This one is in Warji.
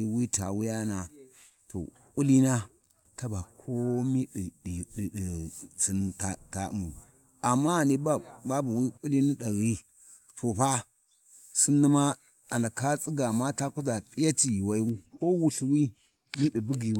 wi ta wuyana, to kulina taba komi Sinni ta ummau to amma ghani ba wi ƙulhini ɗahyi, tofa Sinni ma a ndaka tsiga ta kuʒa p’iyatu yuuwayu, ko Wulthuwi niɗi bughiwi,